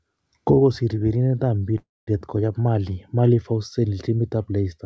kogosir Birindet ap mbiret koyap Mali Mali Fousseni timit ap Leicester.